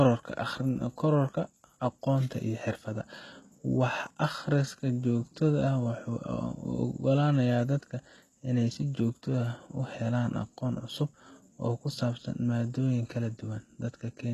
Kororka aqoonta iyo xirfadaha: Wax aqriska joogtada ah wuxuu u oggolaanayaa dadka inay si joogto ah u helaan aqoon cusub oo ku saabsan maaddooyin kala duwan. Dadka